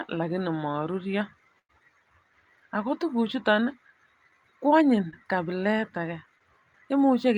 lakini moruryo ako tukuchuton kwonyiny kapilet age imuche